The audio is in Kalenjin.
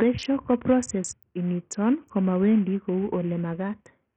besho ko process initon koma wendi kou olemagat